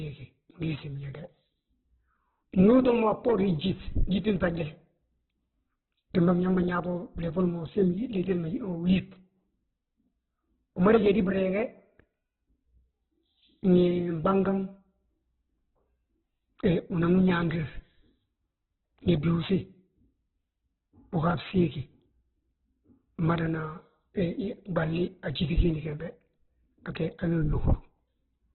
bisiigi, bgiisi mñege. Ndu utoo mo a bboorin gyíŧ, gyíŧin ŧañile, gima biñaŋ ma nyaa bo, flee foli mo uu ssiimi, liitidi ma uyíŧ. Umada jédi breege, ngi mbangaŋ, he unan wi nyaangir ngi byuusi, aga bsiigi. Mmadana ɓalni a gyíŧi giindi gembe, ge a gee ñe húru.